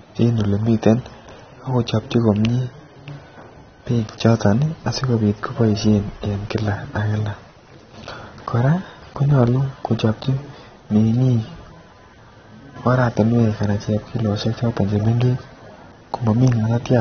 en olemiten ak kechopchi komie asikobit koboisien en kila ak kila kora ko chopchi mengik oratinwek anan chepkilosiek choton chemengech ko momi ngatatyat